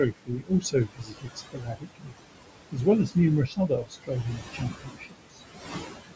Trophy also visited sporadically as well as numerous other Australian Championships.